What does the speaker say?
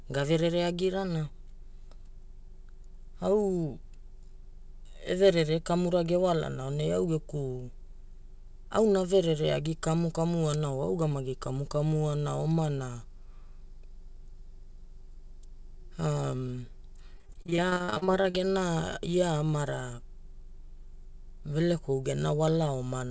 ga verere agirana. Au e verere kamura ge walana aonai au geku, auna a verere agi kamu kamuana o a ugamagi kamu kamuana omana ia amara Velekou gena wala omana.